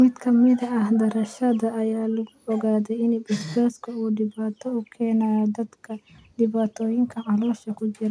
Mid ka mid ah daraasadda ayaa lagu ogaaday in basbaaska uu dhibaato u keeno dadka dhibaatooyinka caloosha ku jira.